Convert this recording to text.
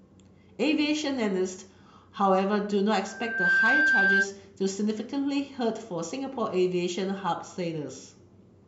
aviation analyst however do not expect the higher charges to significantly hurt for Singapore aviation hub status